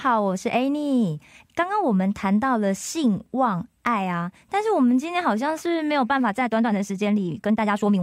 好，我是 Annie。刚刚我们谈到了性、望、爱啊，但是我们今天好像是没有办法在短短的时间里跟大家说明